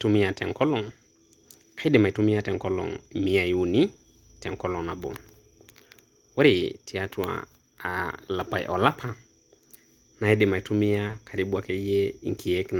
naitumia tenkolong' kaidim aitumia teng'olong' imiai uni teng'olong' nabo ore tiatua olapa naidim akeiye aitumia inkeek